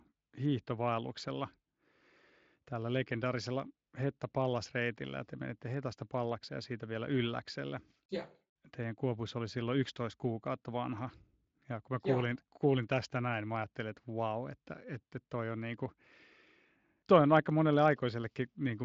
hiihtovaelluksella tällä legendaarisella Hetta pallas ja te menette Hetasta Pallakseen ja siitä vielä Ylläkselle. Yeah. Teidän Kuopus oli silloin 11 kuukautta vanha. Ja kun mä kuulin, kuulin tästä näin, mä ajattelin, että wow, että, että toi on niin kuin, toi on aika monelle aikuisellekin niin